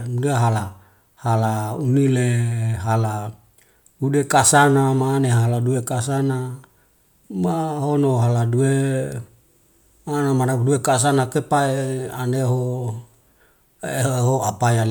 mdehala hala unile, hala udeka sana maane hola duwe kasana ma honu hala duwe kasan kepai aneho eheho apaya